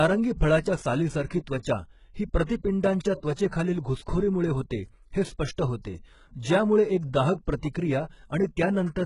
नारंगी फळाच्या सालीसारखी' त्वचा ही प्रतिपिंडांच्या त्वचेखालील घुसखोरीमुळे होते हे स्पष्ट होते, ज्यामुळे एक दाहक प्रतिक्रिया आणि त्यानंतरचे